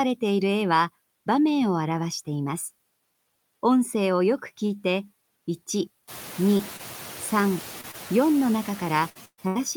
れている絵は場面を表しています。音声をよく聞いて、1、2、3、4の中から正し